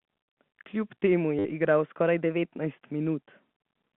Kljub temu igral skoraj devetnajst minut.